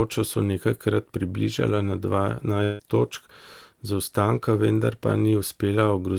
polčasu nekajkrat približala na dvanajst točk zaostanka, vendar pa ni uspela